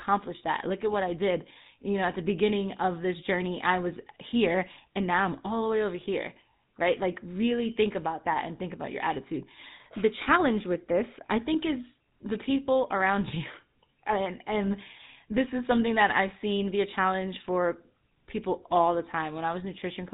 accomplished that. Look at what I did. You know, at the beginning of this journey, I was here and now I'm all the way over here. Right? Like really think about that and think about your attitude. The challenge with this, I think, is the people around you. and and this is something that I've seen be a challenge for people all the time. When I was nutrition